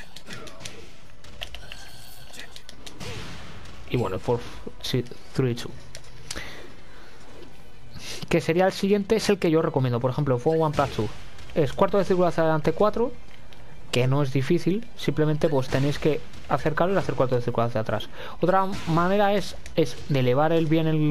Y bueno, 4 3 2. Que sería el siguiente, es el que yo recomiendo. Por ejemplo, Fue One Plus 2. Es cuarto de circulación hacia adelante 4, que no es difícil, simplemente pues tenéis que acercarlo y hacer cuatro círculos hacia atrás. Otra manera es, es de elevar el bien el